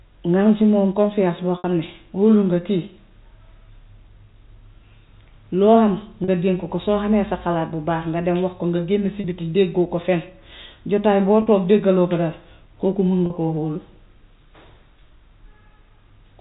nga am si moom confiance boo xam ne wóolu nga kii. Loo ham nga dénk ko. Soo hamee sa xalaat bu baax nga dem wax ko, nga génn si biti déggoo ko fenn, jotaay boo toog déggaloo ko dara, koo ku mun nga koo hóolu